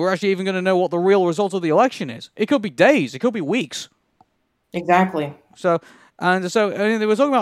we're actually even going to know what the real result of the election is. It could be days, it could be weeks. Exactly. So, and so, I mean, they were talking about